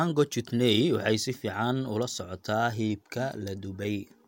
Mango chutney waxay si fiican ula socotaa hilibka la dubay.